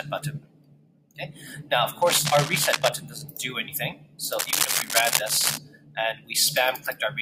button. Okay. Now, of course, our reset button doesn't do anything. So even if we ran this and we spam clicked our